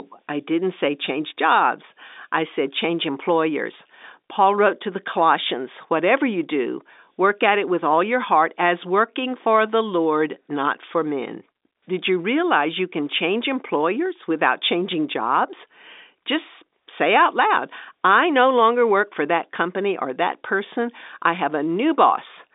I didn't say change jobs. I said change employers. Paul wrote to the Colossians, Whatever you do, work at it with all your heart as working for the Lord, not for men. Did you realize you can change employers without changing jobs? Just say out loud, I no longer work for that company or that person. I have a new boss.